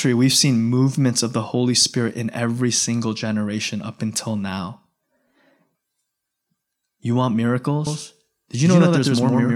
we've seen movements of the Holy Spirit in every single generation up until now. You want miracles? Did you know that there's more miracles